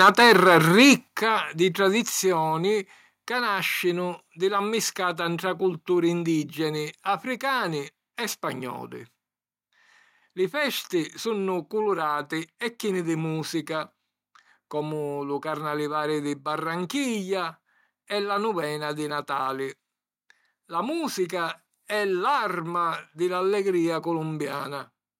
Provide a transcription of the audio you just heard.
na terra ricca di tradizioni ca nàscinu di la mmiscata ntra culturi indìgeni, africani e spagnoli. Li festi sunnu culurati e chini di mùsica, comu lu Carnalivari di Barranquilla e la Nuvena di Natali. La mùsica è l’arma di l’allegrìa culumbiana.